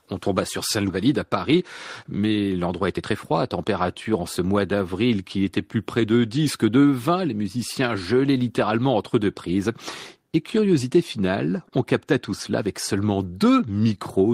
On tomba sur Saint-Louis Invalides à Paris, mais l'endroit était très froid, à température en ce mois d'avril qui était plus près de 10 que de 20, les musiciens gelaient littéralement entre deux prises. Et curiosité finale, on capta tout cela avec seulement deux micros